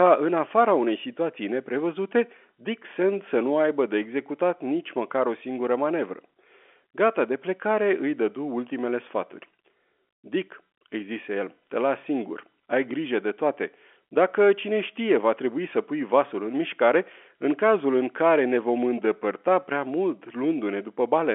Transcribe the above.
ca în afara unei situații neprevăzute, Dick Sand să nu aibă de executat nici măcar o singură manevră. Gata de plecare, îi dădu ultimele sfaturi. Dick, îi zise el, te las singur, ai grijă de toate. Dacă cine știe va trebui să pui vasul în mișcare, în cazul în care ne vom îndepărta prea mult luându-ne după balenă,